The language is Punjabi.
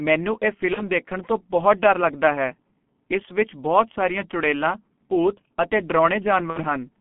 ਮੈਂਨੂੰ ਇਹ ਫ਼ਿਲਮ ਦੇਖਣ ਤੋਂ ਬਹੁਤ ਡਰ ਲਗਦਾ ਹੈ। ਇਸ ਵਿੱਚ ਬਹੁਤ ਸਾਰੀਆਂ ਚੁੜੈਲਾਂ, ਭੂਤ ਅਤੇ ਡਰਾਉਣੇ ਜਾਨਵਰ ਹਨ।